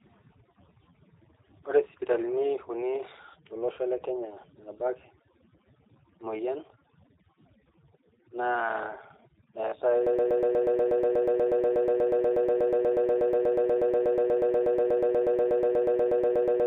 Ore sipitalini uni tolosho le Kenya naabak emoyian, naa keatai